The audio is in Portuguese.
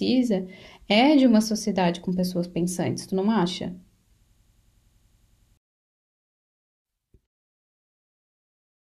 precisa é de uma sociedade com pessoas pensantes, tu não acha?